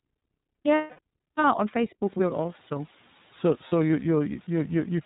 Yeah, ah, on Facebook we're also so so you you you you you